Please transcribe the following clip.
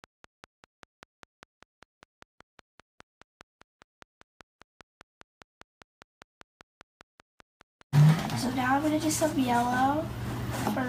So now I'm going to do some yellow for